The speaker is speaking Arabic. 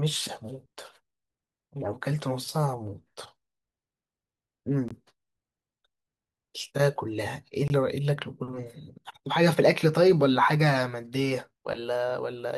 مش هموت لو كلت نصها هموت امم كلتها كلها ايه اللي ايه اللي اكله كله حاجه في الاكل طيب ولا حاجه ماديه ولا ولا